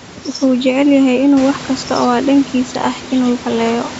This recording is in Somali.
Muxuu jecelyahy inuu wax kasto wa dankisa eh inu haleyo.